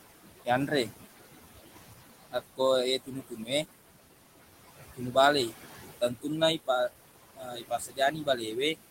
leiyanre yakko ye tunu-tunu e tunu bale tentunna ipa- ipassedia ni bale we